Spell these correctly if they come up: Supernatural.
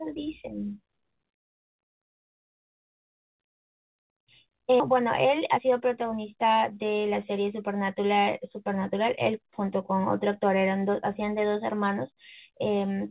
dicen. Eh, no, bueno, él ha sido protagonista de la serie Supernatural, Supernatural, él junto con otro actor, eran dos, hacían de dos hermanos em,